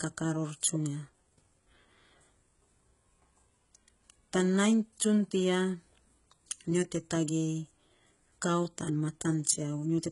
kakaa ror tsunia. Tan nainy tsun tiya, nyo te tagei kau tan matan tsiau, nyo te